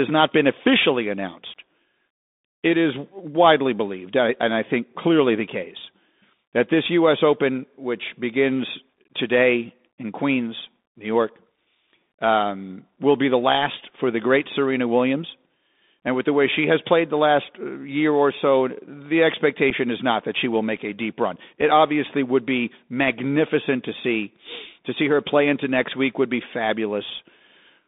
has not been officially announced, it is widely believed, and I, think clearly the case, that this U.S. Open, which begins today in Queens, New York, um, will be the last for the great Serena Williams and with the way she has played the last uh, year or so, the expectation is not that she will make a deep run. It obviously would be magnificent to see. To see her play into next week would be fabulous.